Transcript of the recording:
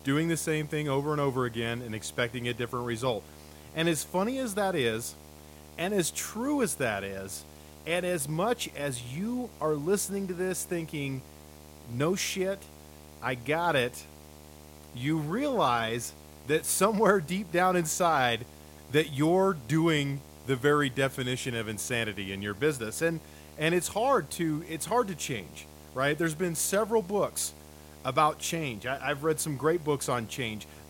Doing the same thing over and over again and expecting a different result. And as funny as that is, and as true as that is, and as much as you are listening to this thinking, no shit, I got it, you realize that somewhere deep down inside that you're doing the very definition of insanity in your business and and it's hard to it's hard to change right there's been several books about change I, have read some great books on change